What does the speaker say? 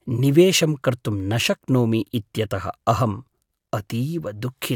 निवेशं कर्तुं न शक्नोमि इत्यतः अहम् अतीव दुःखितः